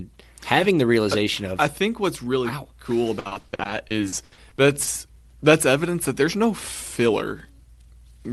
having the realization of. I think what's really wow. cool about that is that's that's evidence that there's no filler